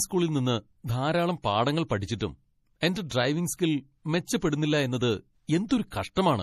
സ്കൂളിൽ നിന്ന് ധാരാളം പാഠങ്ങൾ പഠിച്ചിട്ടും എന്റെ ഡ്രൈവിംഗ് സ്കിൽ മെച്ചപ്പെടുന്നില്ല എന്നത് എന്തൊരു കഷ്ടമാണ്.